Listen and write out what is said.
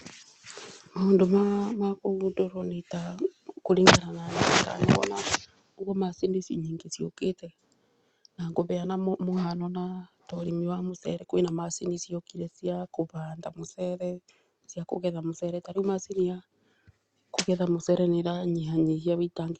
Maũndũ ma kũgundũrwo nĩ kũringana na niĩ nĩ ta ũguo macini nyingĩ ciũkĩte. Na ngũbeana mũbano na ũrĩmi wa mũcere, kwĩna macini ciokire cia kũbanda mũcere, mbegũ kũgetha mũcere ta rĩu macini cia kũgetha mũcere nĩiranyihia ũitangi